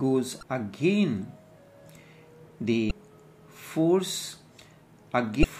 goes again the force, again